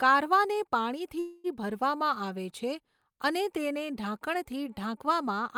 કારવાને પાણીથી ભરવામાં આવે છે અને તેને ઢાંકણથી ઢાંકવામાં